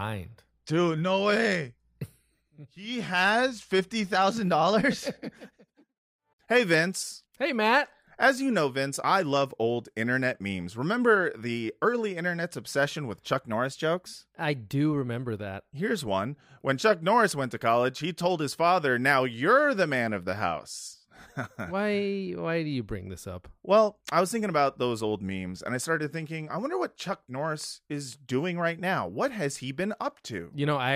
combined. Dude, no way. he has fifty thousand dollars. hey, Vince. Hey, Matt. As you know, Vince, I love old internet memes. Remember the early internet's obsession with Chuck Norris jokes? I do remember that. Here's one. When Chuck Norris went to college, he told his father, Now you're the man of the house. why why do you bring this up? Well, I was thinking about those old memes and I started thinking, I wonder what Chuck Norris is doing right now. What has he been up to? You know, I